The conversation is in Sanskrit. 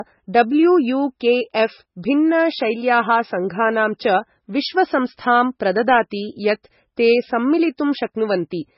डबल्यू यू के एफ् भिन्न शैल्याः सङ्घानां च विश्व संस्थां प्रददाति यत् ते सम्मिलितुं शक्नुवन्ति,